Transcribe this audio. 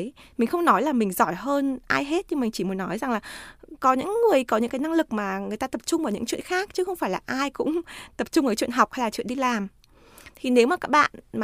mình không nói là mình giỏi hơn ai hết nhưng mình chỉ muốn nói rằng là có những người có những cái năng lực mà người ta tập trung vào những chuyện khác chứ không phải là ai cũng tập trung ở chuyện học hay là chuyện đi làm thì nếu mà các bạn mà